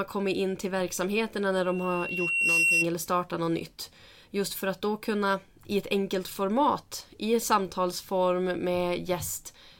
kommit in till verksamheterna när de har gjort någonting eller startat något nytt. Just för att då kunna i ett enkelt format, i en samtalsform med gäst,